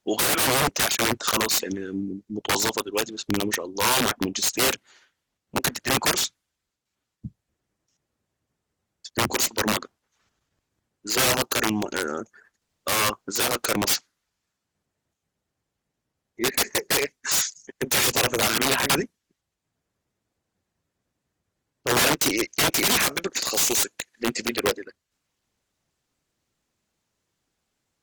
وغالبا انت عشان انت خلاص يعني متوظفه دلوقتي بسم الله ما شاء الله ومعاك ماجستير ممكن تديني كورس تديني كورس برمجه ازاي اهكر الم... اه ازاي اهكر مصر انت مش هتعرفي تعلميني الحاجه دي هو انت إيه، انت ايه اللي حببك في تخصصك اللي انت فيه دلوقتي ده